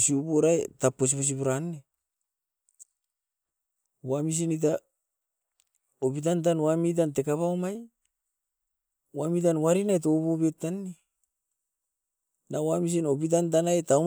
sisiupu rai taposi posi puran ne wamsin ita opitan tan wami tan tekapaum ai wamitan warinai tububiot tan nae na wamsin opitan tanai taumap